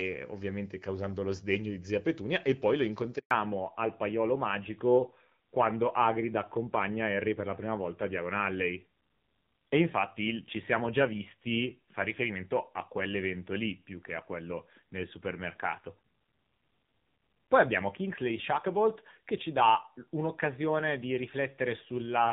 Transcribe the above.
ovviamente causando lo sdegno di zia Petunia e poi lo incontriamo al paiolo magico quando Hagrid accompagna Harry per la prima volta a Diagon Alley. E infatti ci siamo già visti fa riferimento a quell'evento lì più che a quello nel supermercato. Poi abbiamo Kingsley Shacklebolt che ci dà un'occasione di riflettere sulla,